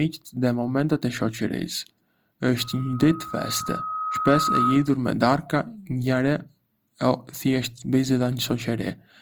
miqtë dhe momentet e shoçërisë. Është një ditë feste, shpesh e lidhur me darka, ngjarje o thjesht biseda në shoçëri,